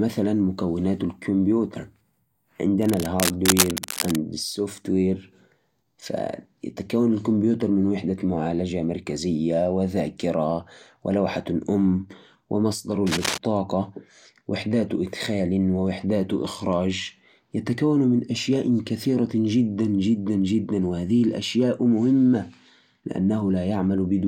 الصور والفيديوهات على